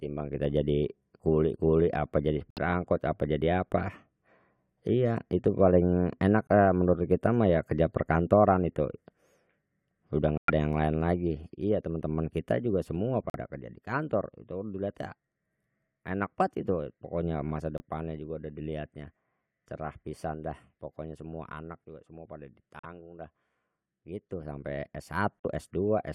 ketimbang kita jadi kuli kuli apa jadi sopir angkot apa jadi apa, iya itu paling enaklah menurut kita mah ya kerja perkantoran itu, udah ga ada yang lain lagi iya temen temen kita juga semua pada kerja dikantor itu dilihatnya enak banget itu pokoknya masa depannya juga dah dilihatnya cerah pisan dah pokoknya semua anak juga semua pada ditanggung dah gitu, sampai s1 s2